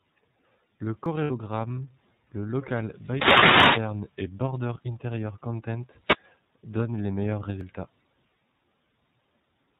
Le corellogramme, le local binary pattern et Border Interior Content donnent les meilleurs résultats.